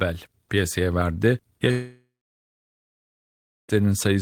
label piyasaya verdi. vokalistlerinin